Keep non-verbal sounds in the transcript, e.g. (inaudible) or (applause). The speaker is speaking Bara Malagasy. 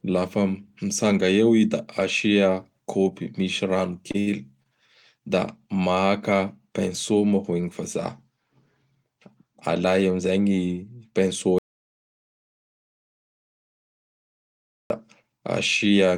Lafa mitsanga eo i da asia kôpy misy rano kely; (noise) da maka pinceau moa hoy gny vazaha. Alay amin'izay gny pinceau da asia